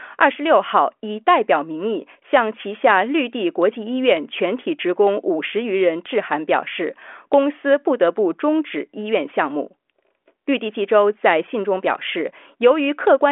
二十六号以代表名义向旗下绿地国际医院全体职工五十余人致函，表示公司不得不终止医院项目。绿地济州在信中表示，由于客观